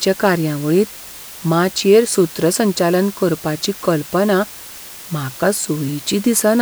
कार्यावळींत माचयेर सूत्रसंचालन करपाची कल्पना म्हाका सोयीची दिसना.